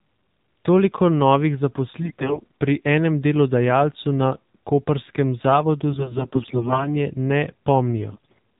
Toliko novih zaposlitev pri enem delodajalcu na koprskem zavodu za zaposlovanje ne pomnijo.